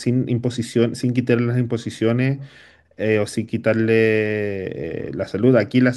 sin imposición, sin quitarle las imposiciones eh, o sin quitarle eh, la salud. Aquí la